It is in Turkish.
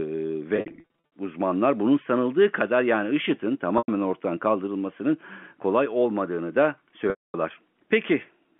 ve uzmanlar bunun sanıldığı kadar yani IŞİD'in tamamen ortadan kaldırılmasının kolay olmadığını da söylüyorlar. Peki